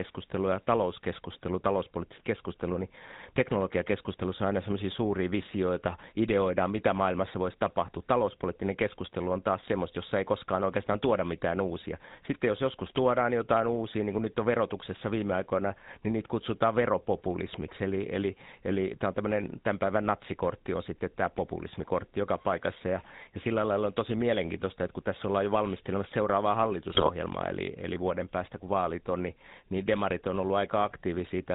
ja talouskeskustelu, talouspoliittista keskustelua, niin teknologiakeskustelussa on aina semmoisia suuria visioita, ideoidaan, mitä maailmassa voisi tapahtua. Talouspoliittinen keskustelu on taas semmoista, jossa ei koskaan oikeastaan tuoda mitään uusia. Sitten jos joskus tuodaan jotain uusia, niin kuin nyt on verotuksessa viime aikoina, niin niitä kutsutaan veropopulismiksi. Eli, eli, eli tämä on tämmöinen tämän päivän natsikortti on sitten tämä populismikortti joka paikassa. Ja, ja sillä lailla on tosi mielenkiintoista, että kun tässä ollaan ollaan jo valmistelemassa seuraavaa hallitusohjelmaa, eli, eli vuoden päästä kun vaalit on, niin, niin demarit on ollut aika aktiivisia